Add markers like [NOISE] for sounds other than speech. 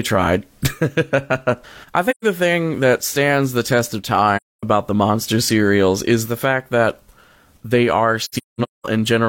tried. [LAUGHS] I think the thing that stands the test of time about the monster cereals is the fact that they are seasonal and General